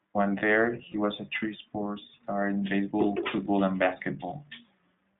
While there, he was a three-sport star in baseball, football, and basketball.